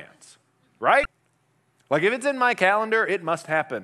plans, right? Like if it's in my calendar, it must happen.